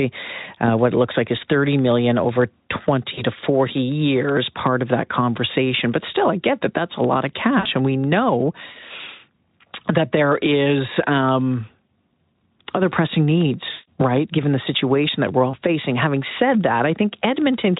uh, what it looks like is 30 million over 20 to 40 years. Part of that conversation, but still, I get that that's a lot of cash, and we know that there is. Um, other pressing needs, right? Given the situation that we're all facing. Having said that, I think Edmonton